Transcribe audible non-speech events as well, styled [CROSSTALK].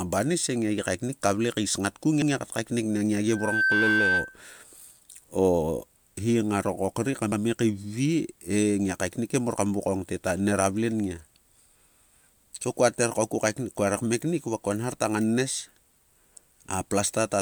a banis he ngia gi kaeknik ka vle kais ngatku ngia kat kaeknik nang gi vrong klola hi ngaro kokri kame kaivvie, he ngia kaeknik he mor kam vakong te [HESITATION] nera vle nngia. To kua tar ko [HESITATION] kua re kme knik, va kua nhar ta ngannes, a plasta ta